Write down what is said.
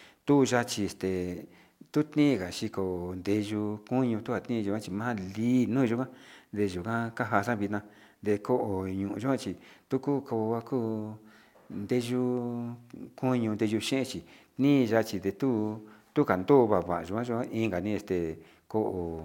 tuyachi este tunigaxhi ni ko'o ndeyu koñio tengua chima kali'i noyikuan ndeyugan kanjaxoyi kuan deko ñoo yikuan chí tuku kao akao ndeyu koño ndeyu xhexi noya inde tuu tukan ko'o vava yikuan ndainka nite ko